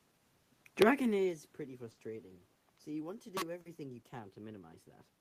Dragon is pretty frustrating, so you want to do everything you can to minimize that.